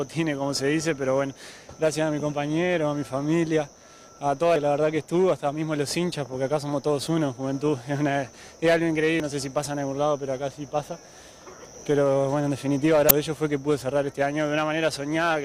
botines, como se dice, pero bueno, gracias a mi compañero, a mi familia, a toda que la verdad que estuvo, hasta mismo los hinchas, porque acá somos todos uno, juventud, es, algo increíble no sé si pasa en algún lado, pero acá sí pasa. Pero bueno, en definitiva, gracias todos ellos fue que pude cerrar este año de una manera soñada, que